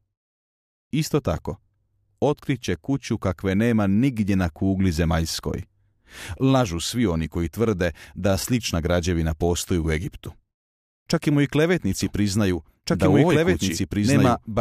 Isto tako, otkriće kuću kakve nema nigdje na kugli zemaljskoj. Lažu svi oni koji tvrde da slična građevina postoji u Egiptu. Čak i moji klevetnici priznaju da u ovoj kući nema baš